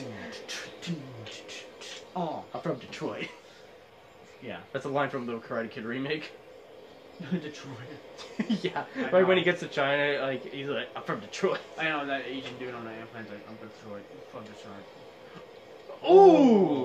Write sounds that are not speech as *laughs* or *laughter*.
*laughs* oh, I'm from Detroit. Yeah. That's a line from the Karate Kid remake. *laughs* Detroit. *laughs* yeah. I right know. when he gets to China, like he's like, I'm from Detroit. I know that Asian dude on the airplane's like, I'm from Detroit. From Detroit. Ooh.